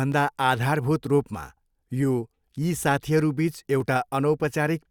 आधारभूत रूपमा यो यी साथीहरूबिच एउटा अनौपचारिक